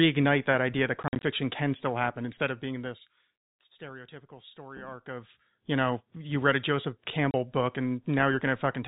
reignite that idea that crime fiction can still happen instead of being this stereotypical story mm-hmm. arc of you know you read a Joseph Campbell book and now you're gonna fucking